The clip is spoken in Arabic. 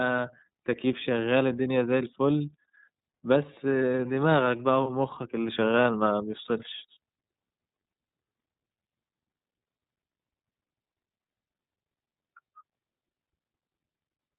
تكييف شغال الدنيا زي الفل بس آه، دماغك بقى ومخك اللي شغال ما بيفصلش